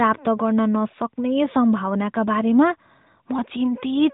प्राप्त गर्न नसक्ने सम्भावनाका बारेमा म चिन्तित